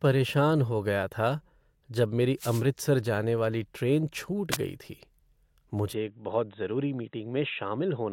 परेशान हो गया था जब मेरी अमृतसर जाने वाली ट्रेन छूट गई थी, मुझे एक बहुत ज़रूरी मीटिंग में शामिल होना